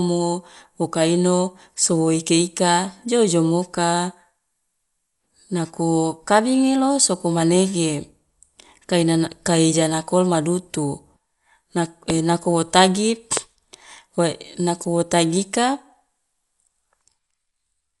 inomo, wo ka ino so ika- ika jo jomoka, nako kabingi lo soko manege kai ina na kai janakol madutu, nak nako wo tagi wa nako wo tagi ika